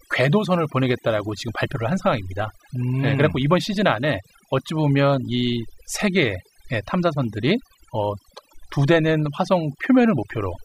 궤도선을 보내겠다라고 지금 발표를 한 상황입니다. 음. 네, 그래갖고 이번 시즌 안에 어찌 보면 이세계의 예, 탐사선들이 어, 두 대는 화성 표면을 목표로